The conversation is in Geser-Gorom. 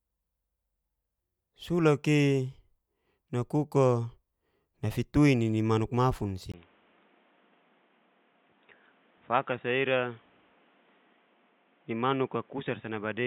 usak'i nakuko nfitun'i ni manuk mafun si. Faka saira nimanuka kusar sa